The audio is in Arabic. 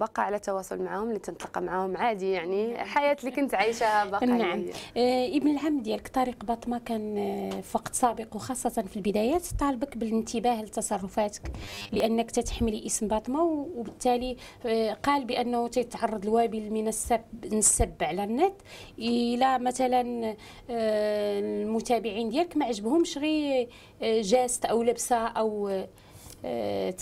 باقا على تواصل معاهم اللي تنتلاقى معاهم عادي يعني الحياه نعم. اللي كنت عايشاها باقا نعم آه ابن العم ديالك طارق باطمه كان آه، في وقت سابق وخاصه في البدايات طالبك بالانتباه لتصرفاتك لانك تتحملي اسم باطمه وبالتالي آه، قال بانه تيتعرض لوابل من السب السب على النت الى مثلا المتابعين ديالك ما عجبهمش غير جاست او لبسه او